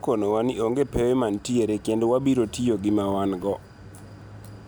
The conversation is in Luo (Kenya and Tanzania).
nokono wa ni onge pewe manitiere kendo wabiro tiyo gi mawango